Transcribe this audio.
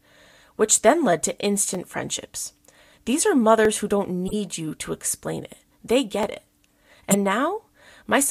which then led to instant friendships. These are mothers who don't need you to explain it, they get it. And now, my